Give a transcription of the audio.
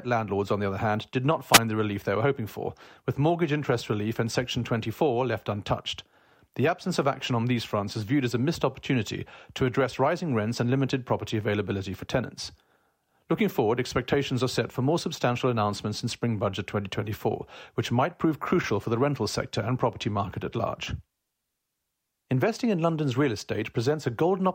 landlords, on the other hand, did not find the relief they were hoping for, with mortgage interest relief and Section 24 left untouched. The absence of action on these fronts is viewed as a missed opportunity to address rising rents and limited property availability for tenants. Looking forward, expectations are set for more substantial announcements in Spring Budget 2024, which might prove crucial for the rental sector and property market at large. Investing in London's real estate presents a golden